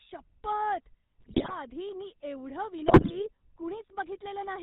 आईशप्पथ! याआधी मी एवढं विनोदी कुणीच बघितलेलं नाही!